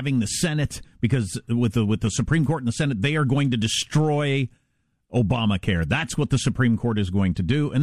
the Senate because with the with the Supreme Court and the Senate, they are going to destroy Obamacare. That's what the Supreme Court is going to do. And